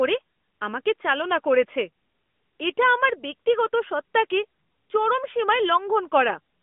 করে আমাকে চালনা করেছে। এটা আমার ব্যক্তিগত সত্ত্বাকে চরম সীমায় লঙ্ঘন করা।